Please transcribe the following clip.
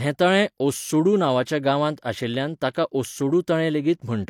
हें तळें ओस्सुडू नांवाच्या गांवांत आशिल्ल्यान ताका ओस्सुडू तळें लेगीत म्हण्टात.